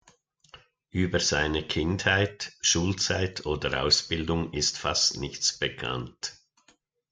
Über seine Kindheit, Schulzeit oder Ausbildung ist fast nichts bekannt.